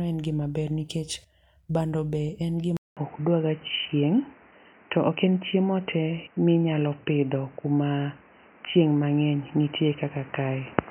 en gima ber nikech bando be en gima okdwaga chieng' to ok en chiemo te minyalo pidho kuma chieng' mang'eny nitie kaka kae.